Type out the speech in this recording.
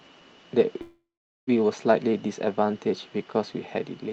that we were slightly disadvantaged because we had it